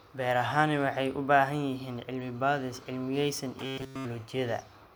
Beerahani waxay u baahan yihiin cilmi-baadhis cilmiyaysan iyo tignoolajiyada.